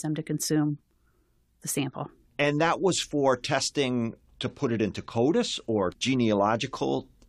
them to consume the sample. And that was for testing to put it into CODIS or genealogical,